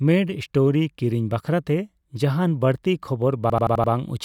ᱢᱮᱰᱥᱴᱳᱨᱤ ᱠᱤᱨᱤᱧ ᱵᱟᱠᱷᱨᱟᱛᱮ ᱡᱟᱦᱟᱱ ᱵᱟᱹᱲᱛᱤ ᱠᱷᱚᱵᱚᱨ ᱵᱟᱝ